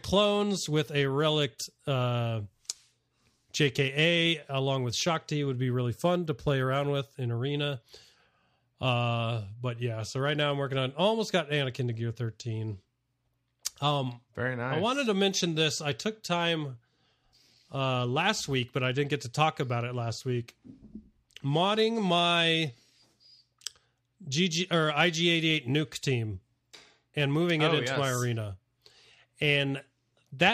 clones with a Relic uh, JKA along with Shakti would be really fun to play around with in Arena. Uh, but yeah, so right now I'm working on almost got Anakin to Gear 13. Um, very nice. I wanted to mention this. I took time uh, last week, but I didn't get to talk about it last week modding my GG or IG88 nuke team and moving it oh, into yes. my arena. And that